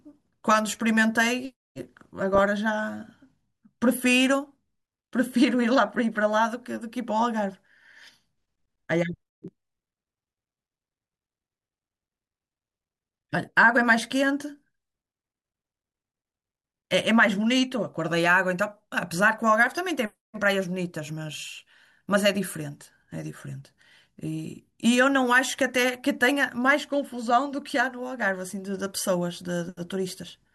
Quando experimentei, agora já prefiro, prefiro ir lá ir para lá do que, do que ir para o Algarve. Aí, olha, a água é mais quente, é, é mais bonito, a cor da água, então, apesar que o Algarve também tem praias bonitas, mas, mas é diferente, é diferente. E, e eu não acho que até que tenha mais confusão do que há no Algarve, assim, de, de pessoas, de, de turistas.